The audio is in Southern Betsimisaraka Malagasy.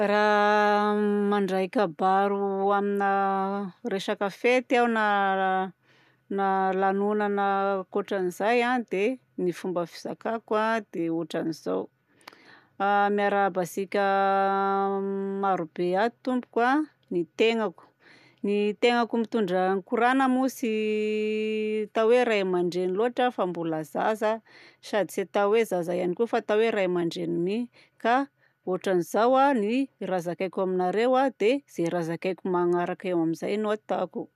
Raha mandray kabaro amina resaka fety aho na amina lanonana ankoatran'izay a, dia ny fomba fizakako dia ôtran'izao: a miarahaba antsika marobe ato tompoko a ny tegnako. Ny tegnako mitondra koragna moa tsy hita hoe ray aman-dreny loatra fa mbola zaza, sady tsy atao hoe zaza ihany koa fa atao hoe ray amn-dreny mi. Ka ôtran'izao a ny raha zakaiko aminareo a dia zay raha zakaiko magnaraka eo amin'izay no ataoko dia